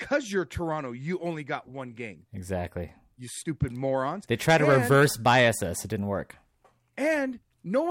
because you're Toronto, you only got one game. Exactly. You stupid morons. They try to and, reverse bias us. It didn't work. And no